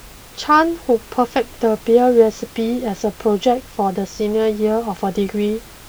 Chan who perfected the beer recipe as a project for the senior year of her degree